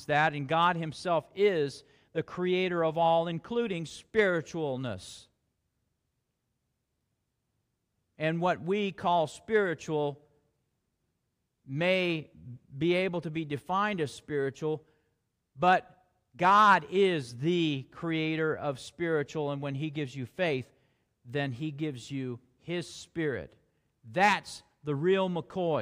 that, and God Himself is the creator of all, including spiritualness. And what we call spiritual may be able to be defined as spiritual but God is the creator of spiritual, and when He gives you faith, then He gives you His Spirit. That's the real McCoy.